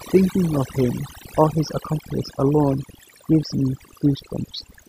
Thinking of him or his accomplice alone gives me goose bumps.